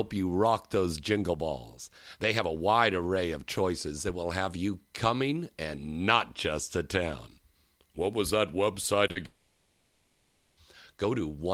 you rock those jingle balls. They have a wide array of choices that will have you coming and not just to town. What was that website again, Go to